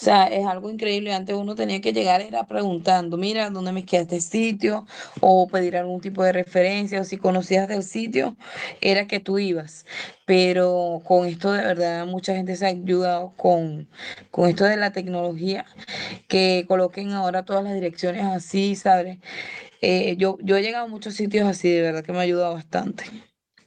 sea, es algo increíble. Antes uno tenía que llegar era preguntando, mira, ¿dónde me queda este sitio? O pedir algún tipo de referencia, o si conocías del sitio, era que tú ibas. Pero con esto de verdad mucha gente se ha ayudado con, con esto de la tecnología, que coloquen ahora todas las direcciones así, ¿sabes? Eh, yo, yo he llegado a muchos sitios así, de verdad que me ha ayudado bastante.